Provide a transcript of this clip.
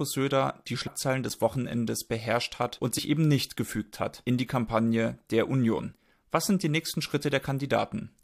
Söder die Schlagzeilen des Wochenendes beherrscht hat und sich eben nicht gefügt hat in die Kampagne der Union. Was sind die nächsten Schritte der Kandidaten?